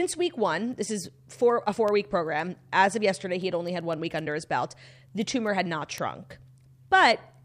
week one, this is for a four week program. As of yesterday, he had only had one week under his belt. The tumor had not shrunk, but